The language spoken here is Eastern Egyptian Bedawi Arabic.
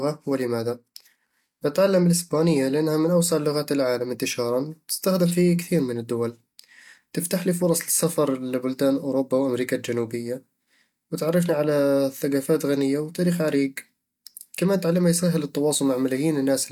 اللغة، ولماذا؟ بتعلم الاسبانية لأنها من أوسع لغات العالم انتشارًا وتُستخدم في كثير من الدول تفتح لي فرص للسفر لبلدان أوروبا وأمريكا الجنوبية، وتعرفني على ثقافات غنية وتاريخ عريق كمان تعلمها يسهل التواصل مع ملايين الناس